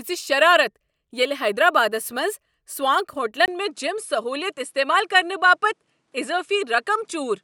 وز شرارتھ ییٚلہ حیدرآبادس منٛز سوانک ہوٹلن مےٚ جِم سہوٗلیت استعمال کرنہٕ باپتھ اضٲفی رقم چور۔